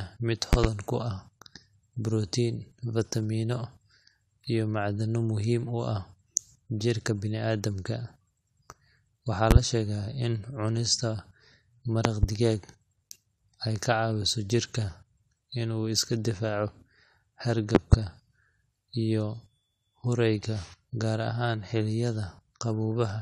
mid hodan ku ah borotiin, fiitamiino, iyo macdano muhiim u ah jirka bini’aadamka. Waxaa la sheegaa in cunista maraq digaag ay ka caawiso jirka in uu iska difaaco hargabka iyo durayga, gaar ahaan xilliyada qaboobaha